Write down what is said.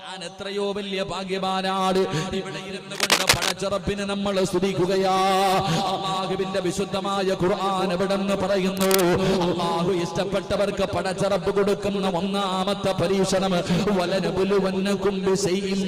എത്രയോ വലിയ ഭാഗ്യവാനാണ് ഇവിടെ ഇരുന്നു കൊണ്ട് പടച്ചറപ്പിന് നമ്മൾ സ്തുതിക്കുകയാഹുവിന്റെ വിശുദ്ധമായ ഖുർആൻ എവിടെ പറയുന്നു അള്ളാഹു ഇഷ്ടപ്പെട്ടവർക്ക് പടച്ചറപ്പ് കൊടുക്കുന്ന ഒന്നാമത്തെ പരീക്ഷണം വലനബുലുവന്നക്കും കുമ്പിൽ